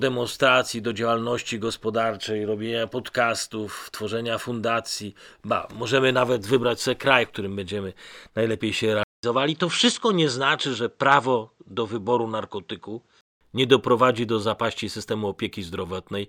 demonstracji, do działalności gospodarczej, robienia podcastów, tworzenia fundacji, ba, możemy nawet wybrać sobie kraj, w którym będziemy najlepiej się realizowali, to wszystko nie znaczy, że prawo do wyboru narkotyku nie doprowadzi do zapaści systemu opieki zdrowotnej